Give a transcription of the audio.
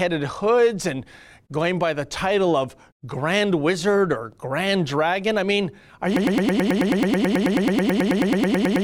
headed hoods and going by the title of Grand Wizard or Grand Dragon. I mean, are you group